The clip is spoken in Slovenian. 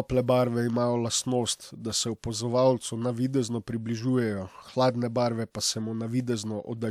Tople barve imajo lastnost, da se opazovalcu navidezno približujejo, hladne barve pa se mu navidezno